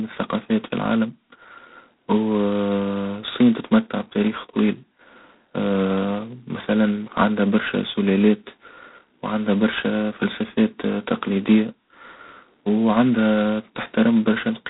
الثقافات في العالم، و الصين تتمتع بتاريخ طويل، مثلًا عندها برشا سلالات وعندها برشا فلسفات تقليدية وعندها تحترم برشا